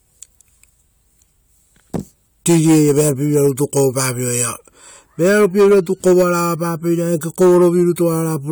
aue, vopevapa voki oaia vearopie vira rutu kovopaveira, vearopievira rutu kovoara avapapeira eake kovorovi rutu oara